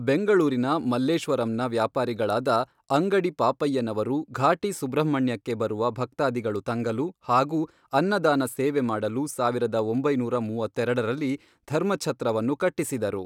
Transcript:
ಬೆಂಗಳೂರಿನ ಮಲ್ಲೇಶ್ವರಂನ ವ್ಯಾಪಾರಿಗಳಾದ ಅಂಗಡಿ ಪಾಪಯ್ಯನವರು ಘಾಟಿ ಸುಬ್ರಹ್ಮಣ್ಯಕ್ಕೆ ಬರುವ ಭಕ್ತಾದಿಗಳು ತಂಗಲು ಹಾಗೂ ಅನ್ನದಾನ ಸೇವೆ ಮಾಡಲು ಸಾವಿರದ ಒಂಬೈನೂರ ಮೂವತ್ತೆರಡರಲ್ಲಿ ಧರ್ಮಛತ್ರವನ್ನು ಕಟ್ಟಿಸಿದರು